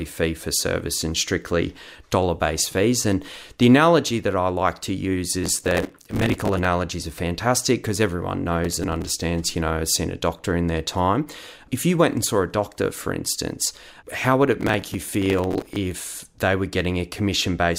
fee for service and strictly dollar based fees. And the analogy that I like to use is that medical analogies are fantastic because everyone knows and understands, you know, has seen a doctor in their time. If you went and saw a doctor, for instance, how would it make you feel if they were getting a commission based